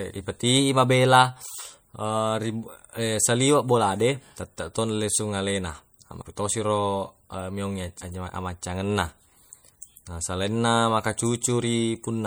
ipeti i mabela ri- saliweng bola de tetteq to lesung alena makkutosi ro meongnge aja- amaccangenna selainna makkacucu ri